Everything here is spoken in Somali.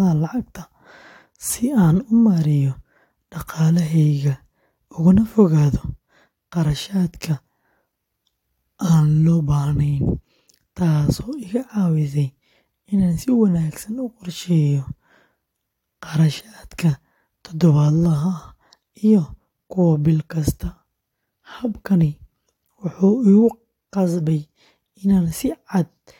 lacagta si aan u maareeyo dhaqaalahayga ugana fogaado kharashaadka aan loo baahnayn, taasoo iga caawisay inaan si wanaagsan u qorsheeyo kharashaadka todobaadlaha ah iyo kuwa bil kasta. Habkaani wuxuu igu qasbay inaan si cad